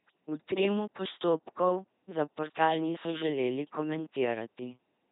V Trimu postopkov za portal niso želeli komentirati.